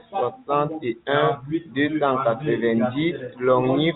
soixante et un, deux cent quatre-vingt-dix,